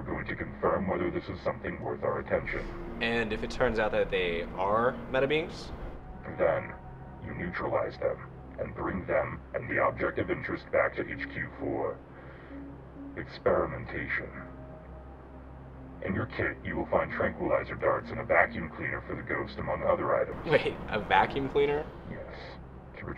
going to confirm whether this is something worth our attention. And if it turns out that they are meta beings, then you neutralize them and bring them and the object of interest back to HQ4 experimentation. In your kit, you will find tranquilizer darts and a vacuum cleaner for the ghost, among other items. Wait, a vacuum cleaner? Yes, to